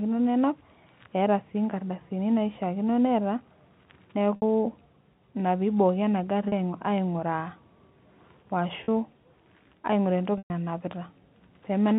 penap eeta si nkardasini naishaakino peeta neaku inapibooki enagari ainguraa ashu ainguraa entoki nanapita penap